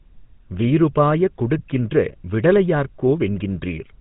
வீறு பாயக் கொாடுக்கின்ற விடலை யார்கோ வென்கின்றீர்